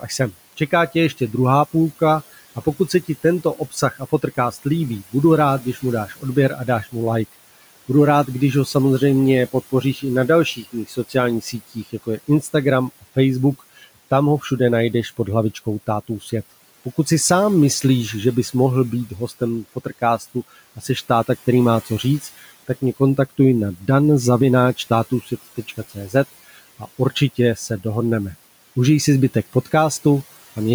až sem. Čeká tě ještě druhá půlka a pokud se ti tento obsah a fotrkást líbí, budu rád, když mu dáš odběr a dáš mu like. Budu rád, když ho samozřejmě podpoříš i na dalších mých sociálních sítích, jako je Instagram a Facebook. Tam ho všude najdeš pod hlavičkou Tátů svět. Pokud si sám myslíš, že bys mohl být hostem Fotrkástu a seš štáta, který má co říct, tak mě kontaktuj na danzavináčtatusvět.cz a určitě se dohodneme. Užij si zbytek podcastu a měj